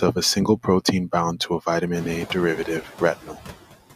of a single protein bound to a Vitamin A derivative, retinal.